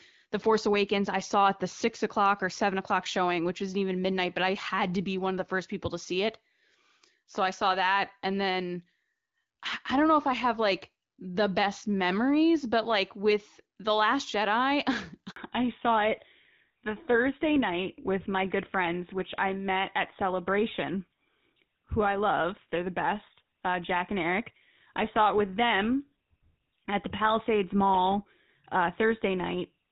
The Force Awakens. I saw at the six o'clock or seven o'clock showing, which wasn't even midnight, but I had to be one of the first people to see it. So I saw that. And then I don't know if I have like the best memories, but like with The Last Jedi, I saw it the Thursday night with my good friends, which I met at Celebration, who I love. They're the best, uh, Jack and Eric. I saw it with them at the Palisades Mall uh, Thursday night.